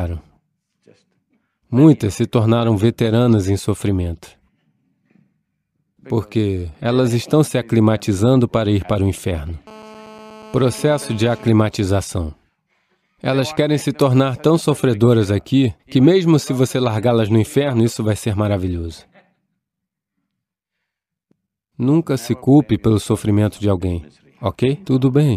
Muitas se tornaram veteranas em sofrimento, porque elas estão se aclimatizando para ir para o inferno. Processo de aclimatização. Elas querem se tornar tão sofredoras aqui que, mesmo se você largá-las no inferno, isso vai ser maravilhoso. Nunca se culpe pelo sofrimento de alguém, ok? Tudo bem.